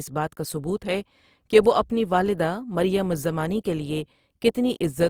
اس بات کا ثبوت ہے کہ وہ اپنی والدہ مریم الزمانی کے لیے کتنی عزت